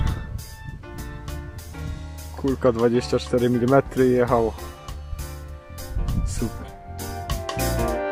Kulka 24 mm jechało.